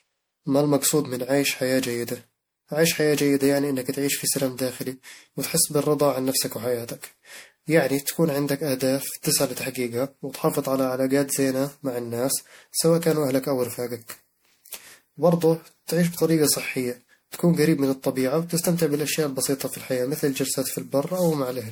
ما المقصود من عيش حياة جيدة؟ عيش حياة جيدة يعني أنك تعيش في سلام داخلي، وتحس بالرضا عن نفسك وحياتك يعني تكون عندك أهداف تسعى لتحقيقها، وتحافظ على علاقات زينة مع الناس، سواء كانوا أهلك أو رفاقك وبرضه، تعيش بطريقة صحية، تكون قريب من الطبيعة، وتستمتع بالأشياء البسيطة في الحياة مثل الجلسات في البر أو مع الأهل